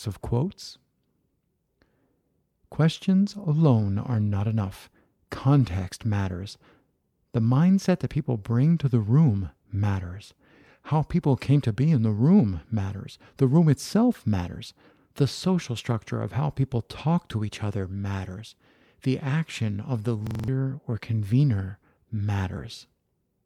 of quotes Questions alone are not enough. Context matters. The mindset that people bring to the room matters. How people came to be in the room matters. The room itself matters. The social structure of how people talk to each other matters. The action of the leader or convener matters.